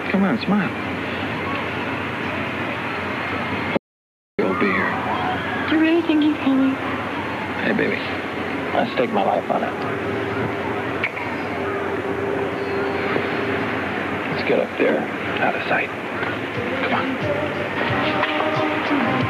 Come on, smile. Hold Scorpio will be here. Do you really think he's coming? Hey, baby. I stake my life on it. Let's get up there, out of sight. Come on.